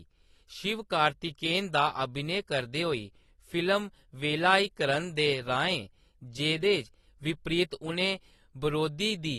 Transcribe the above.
शिवकार्तिकेयन दा अभिनय करदे होई फिल्म वेलाइकरन दे राहें, जेह्‌दे बिपरीत उʼनें बरोधी दी